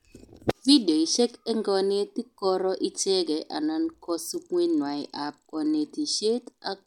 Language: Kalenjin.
Videoishek eng konetik koro icheke anan kasubetnwai ab konetishet ak